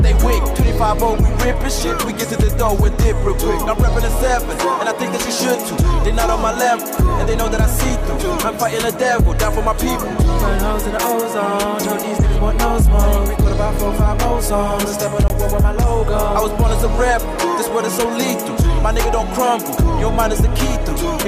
they wick. 25 0 we ripping. shit. We get to the door with it real quick. I'm reppin' the seven, and I think that you should too. They not on my level, and they know that I see through. I'm fighting the devil, down for my people. Turn hoes in the ozone, these niggas want no smoke on with my logo. I was born as a rapper, this world is so lethal. My nigga don't crumble, your mind is the key through.